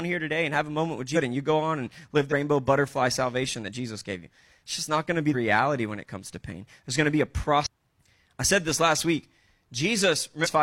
here today and have a moment with and you go on and live rainbow butterfly salvation that Jesus gave you. It's just not going to be reality when it comes to pain. There's going to be a process I said this last week. Jesus, remember